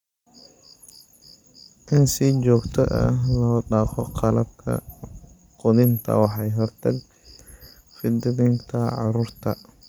In si joogto ah loo dhaqo qalabka quudinta waxay ka hortagtaa fiditaanka cudurrada.